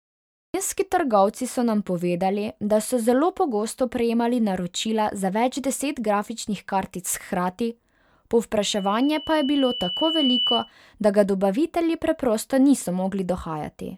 Slovenski trgovci so nam povedali, da so zelo pogosto prejemali naročila za več deset grafičnih kartic hkrati, povpraševanje pa je bilo tako veliko, da ga dobavitelji preprosto niso mogli dohajati.